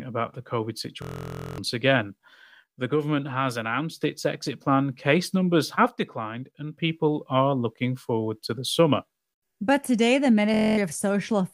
about the COVID situation once again. The government has announced its exit plan, case numbers have declined, and people are looking forward to the summer. But today, the Ministry of Social